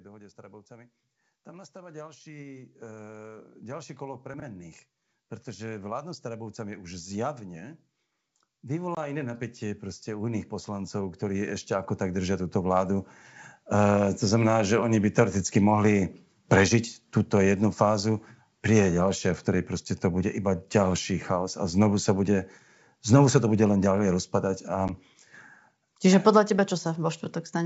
dohode s Trabovcami, tam nastáva ďalší, e, ďalší kolo premenných, pretože vládnosť Trabovcami už zjavne vyvolá iné napätie proste u iných poslancov, ktorí ešte ako tak držia túto vládu. E, to znamená, že oni by teoreticky mohli prežiť túto jednu fázu, príde ďalšia, v ktorej proste to bude iba ďalší chaos a znovu sa, bude, znovu sa to bude len ďalej rozpadať. A... Čiže podľa teba, čo sa vo štvrtok stane?